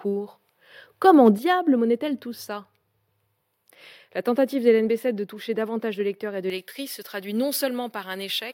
concours Comment diable menait-elle tout ça La tentative d'Hélène Bessette de toucher davantage de lecteurs et de lectrices se traduit non seulement par un échec,